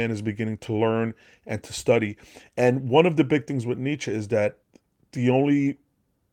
is beginning to learn and to study. And one of the big things with Nietzsche is that the only